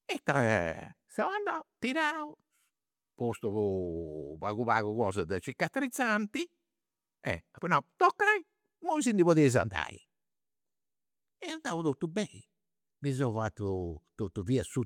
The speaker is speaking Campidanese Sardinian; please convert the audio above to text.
Ita. Seu andau, tirau, postu pagu pagu cosa de cicatrizanti e apu nau, tocai, imui si ndi podeis andai. Est andau totu beni. Mi seu fatu totu, fia s'urtimu